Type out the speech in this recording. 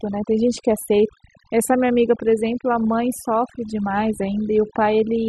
né? Tem gente que aceita. Essa minha amiga, por exemplo, a mãe sofre demais ainda e o pai, ele,